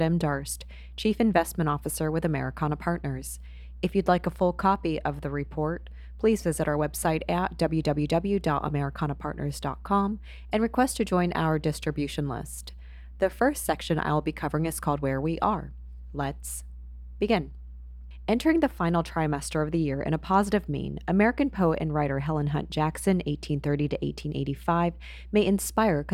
M. Darst, Chief Investment Officer with Americana Partners. If you'd like a full copy of the report, please visit our website at www.americanapartners.com and request to join our distribution list. The first section I'll be covering is called Where We Are. Let's begin. Entering the final trimester of the year in a positive vein, American poet and writer Helen Hunt Jackson, 1830 to 1885, may inspire